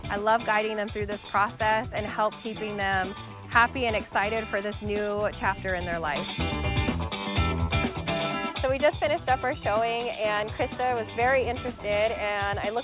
I love guiding them through this process and help keeping them happy and excited for this new chapter in their life. So we just finished up our showing and Krista was very interested and I look